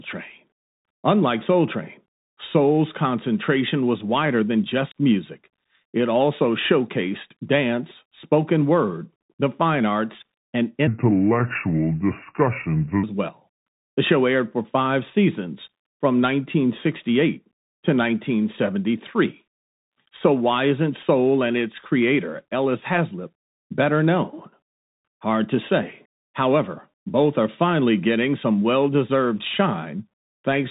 Train. Unlike Soul Train, Soul's concentration was wider than just music. It also showcased dance, spoken word, the fine arts, and intellectual discussions as well. The show aired for five seasons from 1968 to 1973. So, why isn't Soul and its creator, Ellis Haizlip, better known? Hard to say. However, both are finally getting some well deserved shine thanks